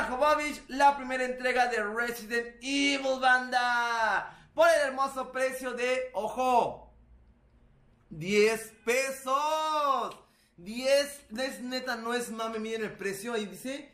Jovovich, la primera entrega de Resident Evil Banda. Por el hermoso precio de, ojo, 10 pesos. 10, neta, no es mame, miren el precio, ahí dice